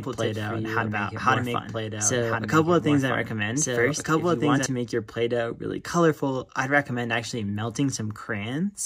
of tips for you about how to make Play Doh and how to make it more fun. So, a couple of things I recommend. First, if you want to make your Play Doh really colorful, I'd recommend actually melting some crayons